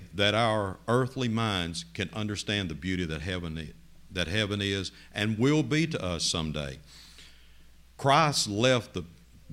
that our earthly minds can understand the beauty that heaven, that heaven is and will be to us someday. Christ left the,